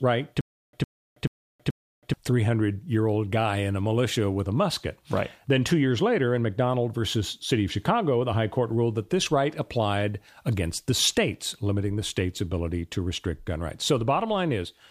right to 300 year old guy in a militia with a musket. Right. Then two years later, in McDonald versus City of Chicago, the High Court ruled that this right applied against the states, limiting the state's ability to restrict gun rights. So the bottom line is